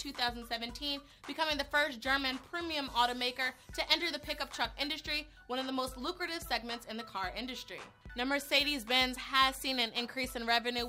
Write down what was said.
2017, becoming the first German premium automaker to enter the pickup truck industry, one of the most lucrative segments in the car industry. Now, Mercedes-Benz has seen an increase in revenue,